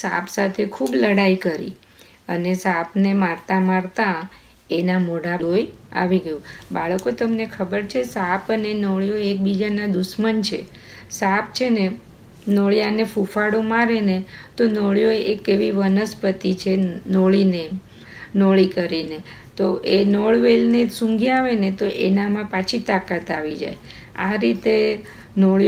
સાપ સાથે ખૂબ લડાઈ કરી અને સાપને મારતા મારતા એના મોઢા લોહી આવી ગયું બાળકો તમને ખબર છે સાપ અને નોળિયો એકબીજાના દુશ્મન છે સાપ છે ને નોળિયાને ફૂફાડો મારે ને તો નોળિયો એક એવી વનસ્પતિ છે નોળીને નોળી કરીને તો એ નોળવેલને સૂંઘી આવે ને તો એનામાં પાછી તાકાત આવી જાય આ રીતે નોળિયો